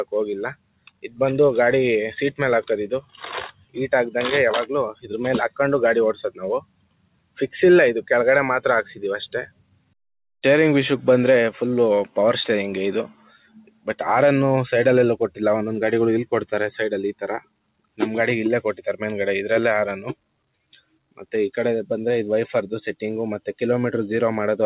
ಮಾಡೋಕ್ಕೆ ಹೋಗಿಲ್ಲ ಇದು ಬಂದು ಗಾಡಿ ಸೀಟ್ ಮೇಲೆ ಹಾಕೋದಿದು ಹೀಟ್ ಆಗ್ದಂಗೆ ಯಾವಾಗಲೂ ಇದ್ರ ಮೇಲೆ ಹಾಕ್ಕೊಂಡು ಗಾಡಿ ಓಡಿಸೋದು ನಾವು ಫಿಕ್ಸ್ ಇಲ್ಲ ಇದು ಕೆಳಗಡೆ ಮಾತ್ರ ಹಾಕ್ಸಿದ್ದೀವಿ ಅಷ್ಟೇ ಸ್ಟೇರಿಂಗ್ ವಿಷಯಕ್ಕೆ ಬಂದರೆ ಫುಲ್ಲು ಪವರ್ ಸ್ಟೇರಿಂಗೇ ಇದು ಬಟ್ ಆರನ್ನು ಸೈಡಲ್ಲೆಲ್ಲೂ ಕೊಟ್ಟಿಲ್ಲ ಒಂದೊಂದು ಗಾಡಿಗಳು ಇಲ್ಲಿ ಕೊಡ್ತಾರೆ ಸೈಡಲ್ಲಿ ಈ ಥರ ನಮ್ಮ ಗಾಡಿಗೆ ಇಲ್ಲೇ ಕೊಟ್ಟಿದ್ದಾರೆ ಮೇಲ್ಗಡೆ ಇದರಲ್ಲೇ ಆರನು ಮತ್ತು ಈ ಕಡೆ ಬಂದರೆ ಇದು ವೈಫರ್ದು ಸೆಟ್ಟಿಂಗು ಮತ್ತು ಕಿಲೋಮೀಟ್ರ್ ಜೀರೋ ಮಾಡೋದು